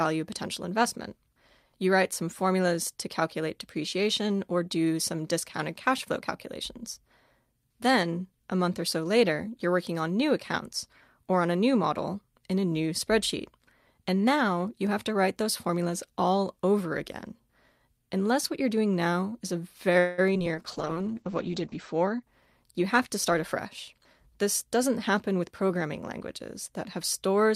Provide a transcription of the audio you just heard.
value potential investment. You write some formulas to calculate depreciation or do some discounted cash flow calculations. Then, a month or so later, you're working on new accounts or on a new model in a new spreadsheet. And now you have to write those formulas all over again. Unless what you're doing now is a very near clone of what you did before, you have to start afresh. This doesn't happen with programming languages that have stores